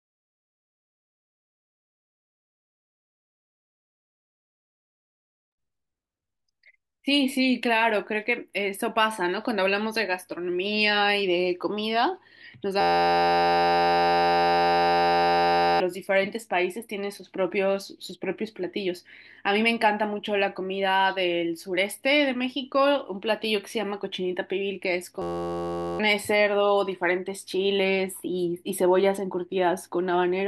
Sí, sí, claro, creo que eso pasa, ¿no? Cuando hablamos de gastronomía y de comida, nos los diferentes países tiene sus propios, sus propios platillos. A mí me encanta mucho la comida del sureste de México, un platillo que se llama cochinita pibil, que es con carne de cerdo, diferentes chiles y, y cebollas encurtidas con habanero.